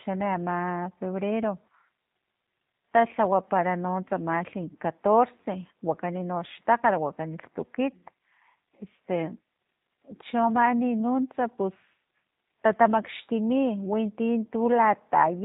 ama febrero, talhawapara no tsamalhi catorce wakani no xtakgal wakani lhtukit, "este" cho mani nuntsa pus tatamakxtimi winti tu latayi